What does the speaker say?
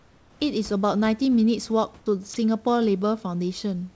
IT IS about nineteen minutes' Walk to Singapore Labour Foundation